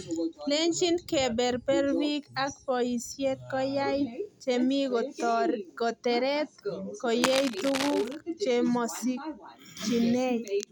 Lenjin keberber biik ab boisie koyay che mii koteret koyey tukuk che mosikchinei.